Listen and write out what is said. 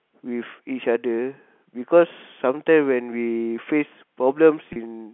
with each other because sometime when we face problems in